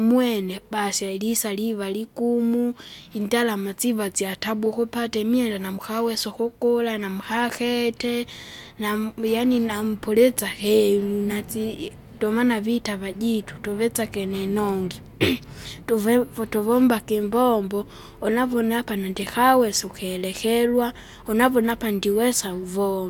umwenev basi alisa liva ligumu, indalama siva syatabu ukupata imwenda namkawesa ukukula namkakete, nam- yaani nampulitsa kelu nasi- ndomana vita avajitu, tuvetsage ninongi tuve vo tuvombake imbombo unavuna apa nandikawesa ukelekelwa. Unavona apa nduwsesa uvomba,